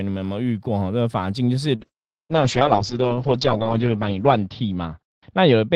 你们有没有遇过哈？这法镜就是那学校老师都或教官会就是把你乱剃嘛。那有的被